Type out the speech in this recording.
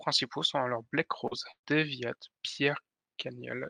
principaux sont alors Blake Ross, Dave Hyatt, Pierre Chanial